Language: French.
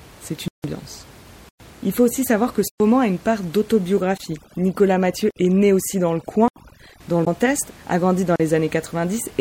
c'est une ambiance. Il faut aussi savoir que ce roman a une part d'autobiographie. Nicolas Mathieu est né aussi dans le coin, dans le Grand Est, a grandi dans les années 90